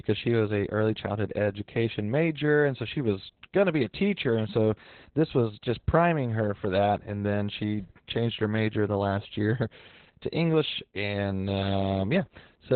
because she was a early childhood education major, and so she was going to be a teacher, and so this was just priming her for that. And then she changed her major the last year to English, and um, yeah, so